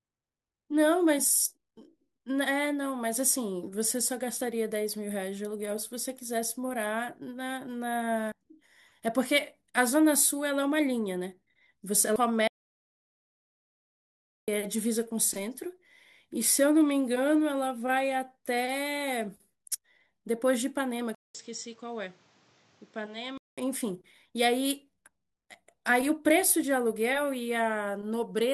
Não, mas. É, não, mas assim, você só gastaria dez mil reais de aluguel se você quisesse morar na, na... É porque a Zona Sul, ela é uma linha, né? Você, ela começa é divisa com o centro, e se eu não me engano, ela vai até depois de Ipanema, que eu esqueci qual é. Ipanema, enfim. E aí Aí o preço de aluguel e a nobreza